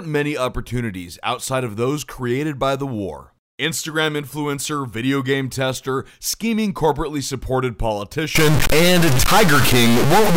many opportunities outside of those created by the war. Instagram influencer, video game tester, scheming corporately supported politician, and Tiger King weren't